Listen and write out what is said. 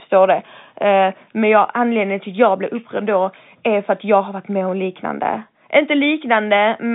förstår det. Uh, men jag, anledningen till att jag blev upprörd då är för att jag har varit med om liknande. Inte liknande,